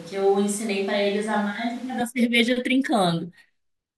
que eu ensinei para eles a mágica da cerveja trincando.